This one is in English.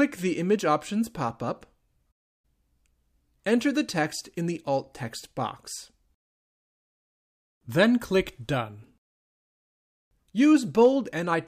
click the Image Options pop-up, enter the text in the alt text box. Then click Done. Use bold and